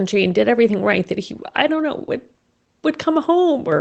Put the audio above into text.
country and did everything right, that he, I don't know, would, would come home or